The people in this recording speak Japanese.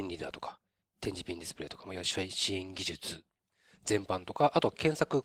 ーンリーダーとか、展示ピンディスプレイとか、まあ、いわゆる支援技術全般とか、あと検索